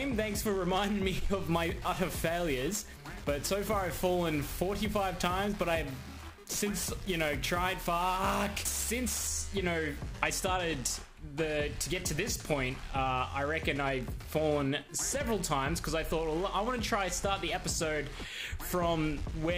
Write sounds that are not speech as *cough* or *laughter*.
thanks for reminding me *laughs* of my utter failures. But so far I've fallen 45 times, but I've since, you know, tried fuck, since, you know, I started the to get to this point, uh, I reckon I've fallen several times because I thought well, I want to try start the episode from